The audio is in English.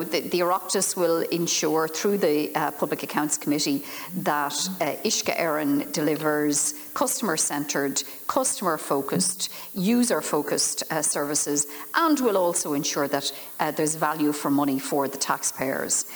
the, Oireachtas will ensure through the uh, Public Accounts Committee that uh, Uisce Éireann delivers customer-centred customer-focused, user-focused uh, services, and will also ensure that uh, there's value for money for the taxpayers.